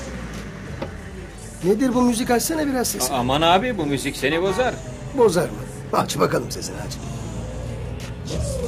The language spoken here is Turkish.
Nedir bu müzik açsana biraz sesini. Aman abi bu müzik seni bozar. Bozar mı? Aç bakalım sesini aç.